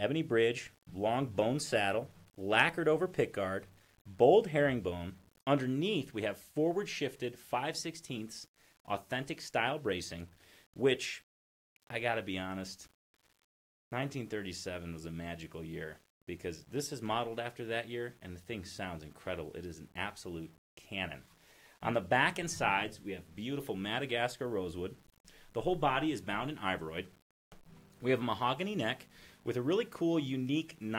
ebony bridge, long bone saddle, lacquered over pickguard, bold herringbone. Underneath, we have forward shifted 5 sixteenths, ths authentic style bracing, which I gotta be honest, 1937 was a magical year because this is modeled after that year and the thing sounds incredible. It is an absolute cannon. On the back and sides, we have beautiful Madagascar rosewood. The whole body is bound in ivoroid. We have a mahogany neck with a really cool, unique